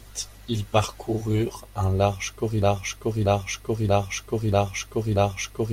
ils parcoururent un large corridor